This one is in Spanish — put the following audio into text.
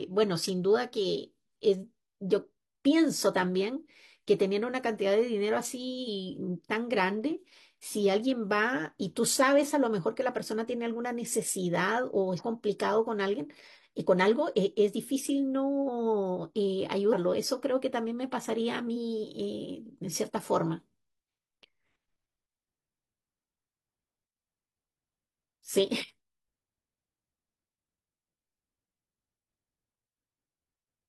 bueno, sin duda que es- yo pienso también que teniendo una cantidad de dinero así mm, tan grande, si alguien va y tú sabes a lo mejor que la persona tiene alguna necesidad o complicado con alguien y con algo, e- es difícil no eh, ayudarlo. Eso creo que también me pasaría a mí eh, en cierta forma. Sí,